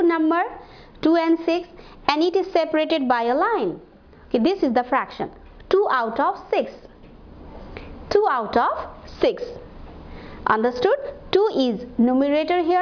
number 2 and 6 and it is separated by a line okay this is the fraction 2 out of 6 2 out of 6. Understood? 2 is numerator here,